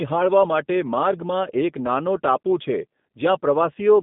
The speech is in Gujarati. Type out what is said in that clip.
નિહાળવા માટે માર્ગમાં એક નાનો ટાપુ છે, જ્યાં પ્રવાસીઓ